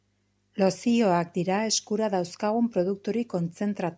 Lozioak dira eskura dauzkagun produkturik kontzentratuenak.